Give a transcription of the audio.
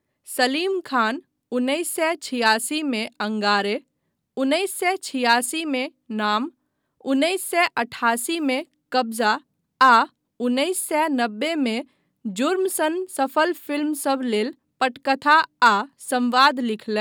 सलीम खान उन्नैस सए छिआसी मे अंगारे, उन्नैस सए छिआसी मे नाम, उन्नैस सए अठासी मे कब्जा आ उन्नैस सए नबे मे जुर्म सन सफल फिल्मसब लेल पटकथा आ संवाद लिखलथि।